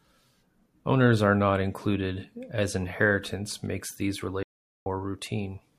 Owners are not included, as inheritance makes these relations more routine.